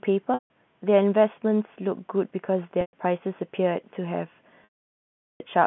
paper their investments look good because their prices appeared to have